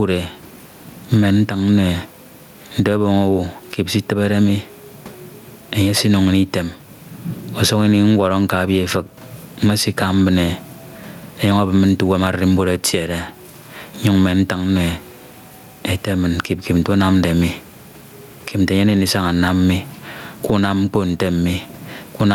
ukuudde nmen ntiñ nno e nte oboñ owu. kip s'itibede mi, enye esino inñ item. Usuk in ñwọrọ nka ebi efik, mesika mbine e enyin ebip min nte uwem arimbud etiede, nnyin mmen ntiñ nno e ete min kip kip nte unamde mi kip nte enyemde ndisaña nnam mmi, kunam mkpo ntem mi kunam